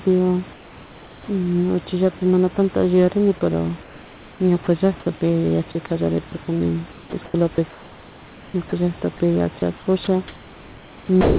uchlapi mana tanto yuyarini pero ñuka llaktapi yachay callariparkani escuelapik ñuka llaktapi yachacusha